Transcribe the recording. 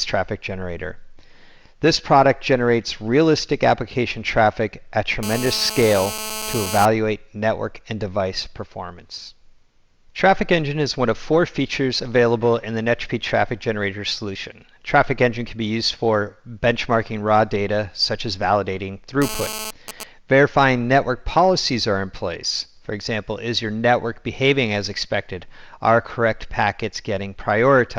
traffic generator. This product generates realistic application traffic at tremendous scale to evaluate network and device performance. Traffic Engine is one of four features available in the Netropy Traffic Generator solution. Traffic Engine can be used for benchmarking raw data, such as validating throughput. Verifying network policies are in place. For example, is your network behaving as expected? Are correct packets getting prioritized?